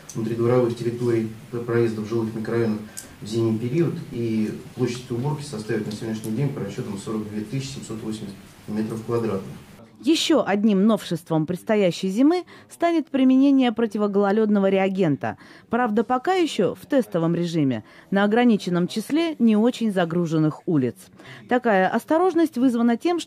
внутридворовых территорий, проездов жилых микрорайонов – в зимний период, и площадь уборки составит на сегодняшний день по расчетам 42 780 метров квадратных. Еще одним новшеством предстоящей зимы станет применение противогололедного реагента. Правда, пока еще в тестовом режиме, на ограниченном числе не очень загруженных улиц. Такая осторожность вызвана тем,